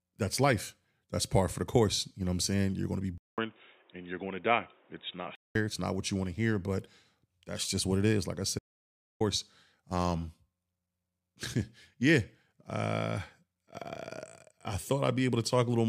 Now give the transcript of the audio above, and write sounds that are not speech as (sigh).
that's life. That's par for the course. You know what I'm saying? You're going to be born and you're going to die. It's not fair. It's not what you want to hear, but that's just what it is. Like I said, course. Um, (laughs) yeah. Uh, uh I thought I'd be able to talk a little